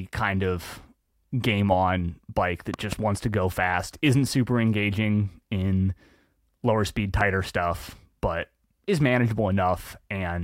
kind of game on bike that just wants to go fast, isn't super engaging in lower speed, tighter stuff, but is manageable enough and